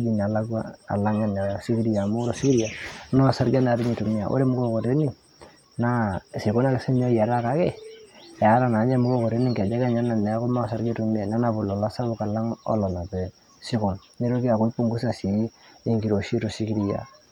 enelakwa alang osikiria amu maa osarge na itumua kake ore ormukokoteni isirkon ake oyiataa kake eeta na ninye ormukokoteni nkejek enyenak neaku kenap olala sapuk alang enanap osikiria nitoki aki ki pungusa sii enkiroshi tosikiria.